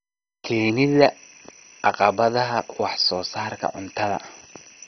Keenida caqabadaha wax soo saarka cuntada.